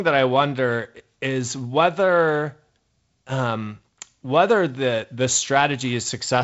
that I wonder is whether um, whether the the strategy is